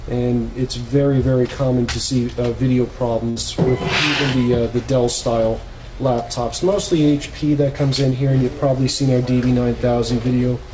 And it's very, very common to see uh, video problems with even the, uh, the Dell style laptops. Mostly HP that comes in here, and you've probably seen our DB9000 video.